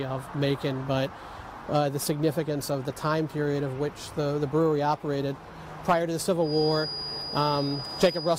of Macon, but uh, the significance of the time period of which the, the brewery operated. Prior to the Civil War, um, Jacob Russell